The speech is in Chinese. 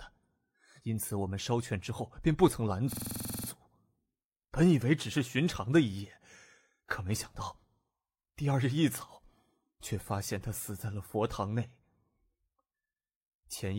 的。因此我们稍劝之后，便不曾拦阻。本以为只是寻常的一夜，可没想到，第二日一早，却发现她死在了佛堂内。前